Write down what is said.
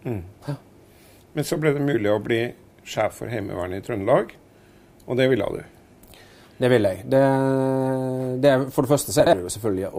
Mm. Men så ble det mulig å bli sjef for Heimevernet i Trøndelag, og det ville du? Det vil jeg. Det, det, for det første så er det jo selvfølgelig